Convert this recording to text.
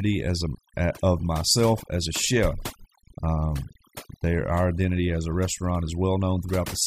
as a, of myself as a chef." Um, our identity as a restaurant is well known throughout the